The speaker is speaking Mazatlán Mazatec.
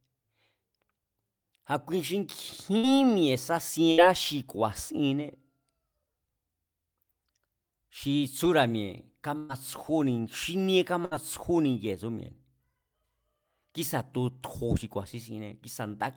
a̱ kui xi nkjín mi̱e̱ sasienrá xi ku̱a̱sinné, xi tsúra̱ mi̱e̱ kamatsúni xíníe kamatsjúni kiee̱ tsú mi̱e̱, kísa̱ tutju xi sín sinne, kísa̱ ndá